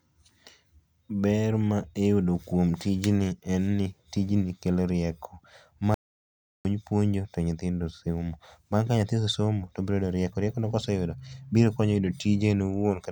Ber ma iyudo kuom tijni en ni tijni kelo rieko. Ma puonjo to nyithindo somo. Bang' ka nyathi osesomo, to obiro yudo rieko. Rieko no koseyudo to biro konye yudo tije owuon kata